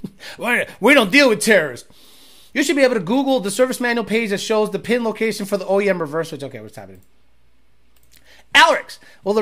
we don't deal with terrorists. You should be able to Google the service manual page that shows the pin location for the OEM reverse switch. Okay, what's happening? Alex, will the